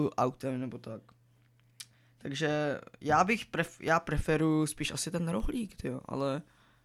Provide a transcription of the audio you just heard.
autem nebo tak. Takže já bych, pref, já preferuju spíš asi ten rohlík, jo, ale